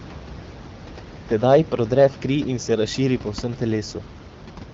Tedaj prodre v kri in se razširi po vsem telesu.